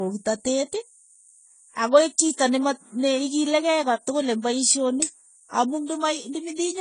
pokitoteet, ang'oeek chiito ne ma neikilikei kotukul eng' paishoniik amu ndimai ndimi ndinyoru